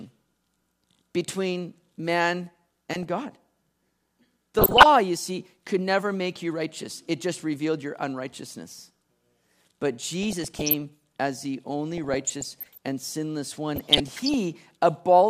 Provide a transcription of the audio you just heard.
between man and God. The law, you see, could never make you righteous, it just revealed your unrighteousness. But Jesus came as the only righteous and sinless one, and he abolished